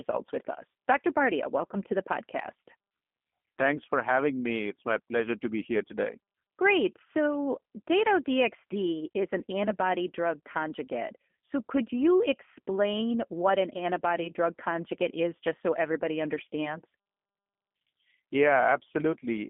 results with us. Dr. Bardia, welcome to the podcast. Thanks for having me. It's my pleasure to be here today. Great. So, Dato DXD is an antibody drug conjugate. So, could you explain what an antibody drug conjugate is just so everybody understands? Yeah, absolutely.